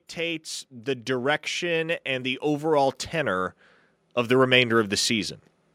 dictates the direction and the overall tenor of the remainder of the season.